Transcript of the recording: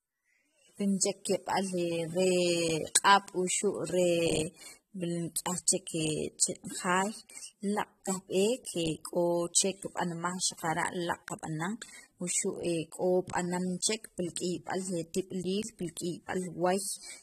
pi junchek ke'b'al re q'ab' pi jun chek ke'b'al re q'ab' wuxu' re pil nik'yaj chek jaay, laaq' kajb'eek k'o chek b'anmaj xaqara' laaq' qab'anan wuxu' k'o b'anam chek pi k'iyb'al tib'iliil pi li k'iyb'al waay